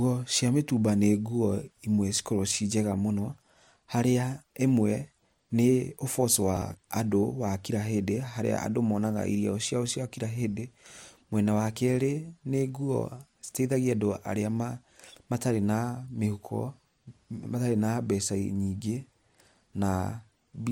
cia mitumba nĩ ngũo imwe cikoragwo ci njega mũno, harĩa ĩmwe nĩ ũboco wa andũ wa kira hĩndĩ harĩa andũ monaga irio ciao cia kira hĩndĩ. Mwena wa keri, nĩ ngũo citeithagia andũ arĩa matarĩ na mĩhuko ,matarĩ na mbeca nyingĩ na